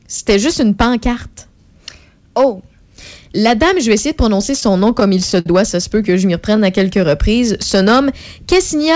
C'était juste une pancarte. Oh! La dame, je vais essayer de prononcer son nom comme il se doit, ça se peut que je m'y reprenne à quelques reprises, se nomme Kesnia